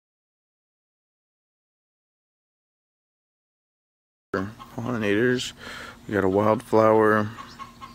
for pollinators, we got a wildflower,